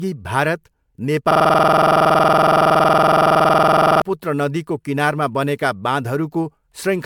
भारत, नेपाल ब्रह्मपुत्र नदीको किनारमा बनेका बाँधहरूको शृङ्खला